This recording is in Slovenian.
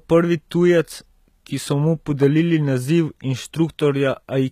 prvi tujec, ki so mu podelili naziv inštruktorja